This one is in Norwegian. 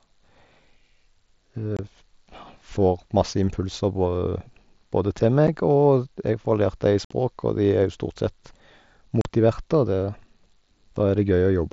Får masse impulser båe både til meg, og jeg får lært de språk, og de er jo stort sett motiverte, og det da er det gøy å jobbe